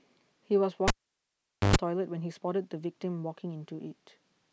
he was walking toilet when he spotted the victim walking into it